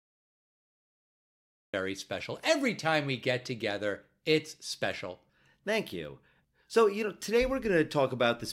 very special. Every time we get together, it's special. Thank you. So, you know, today we're going to talk about this